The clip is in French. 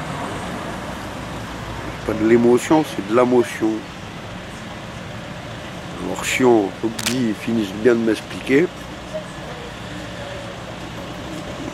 pas de l'émotion, c'est de l'amotion. Alors si Guy finissent bien de m'expliquer.